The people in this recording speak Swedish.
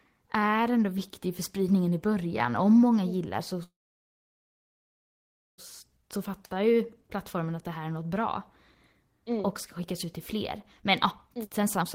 är ändå viktigt för spridningen i början. Om många mm. gillar så, så fattar ju plattformen att det här är något bra. Mm. Och ska skickas ut till fler. Men ja, ah, mm. sen som